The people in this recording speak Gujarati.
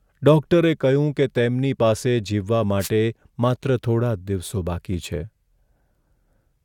ડૉક્ટરે કહ્યું કે તેમની પાસે જીવવા માટે માત્ર થોડા જ દિવસો બાકી છે.